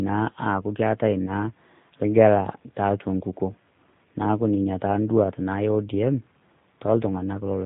naa aaku keetae naa engala tiatua enkukuo neeku nenaa taa induat ee ODM toltunganak lolosho